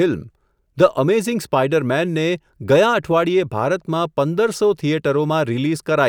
film, the amazing Spiderman ને, ગયા અઠવાડિયે ભારતમાં પંદર સો થિયેટરોમાં રિલીઝ કરાઈ